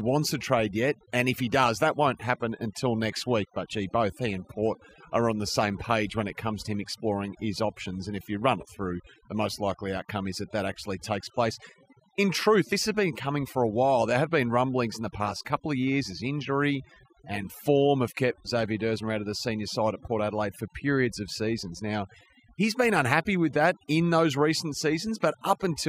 wants a trade yet, and if he does, that won't happen until next week. But gee, both he and Port are on the same page when it comes to him exploring his options. And if you run it through, the most likely outcome is that that actually takes place. In truth, this has been coming for a while. There have been rumblings in the past couple of years as injury and form have kept Xavier Duursma out of the senior side at Port Adelaide for periods of seasons. Now, He's been unhappy with that in those recent seasons, but up until